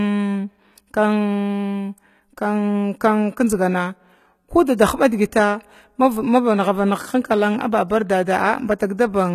kah kah kah zigana ko dada huba digita maba nagavanig hinkalana babar di dadda a batak daban